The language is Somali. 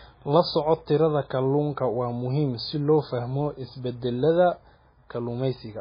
La socodka tirada kalluunka waa muhiim si loo fahmo isbeddellada kalluumeysiga.